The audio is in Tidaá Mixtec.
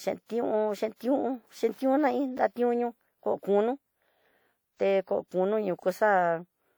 chentión, chentión, chentiona ndaduño ko kunu té kokuno ñoyuxa'a